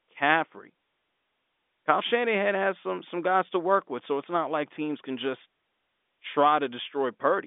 McCaffrey, Kyle Shanahan has some some guys to work with, so it's not like teams can just try to destroy Purdy.